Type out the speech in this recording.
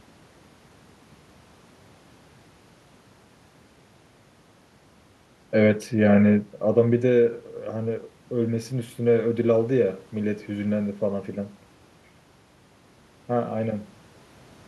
evet yani adam bir de e, hani ölmesinin üstüne ödül aldı ya millet hüzünlendi falan filan. Ha aynen.